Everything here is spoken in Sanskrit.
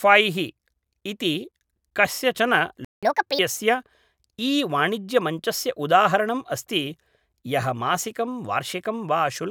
इति कस्यचन लोकप्रियस्य ई वाणिज्यमञ्चस्य उदाहरणम् अस्ति यः मासिकं वार्षिकं वा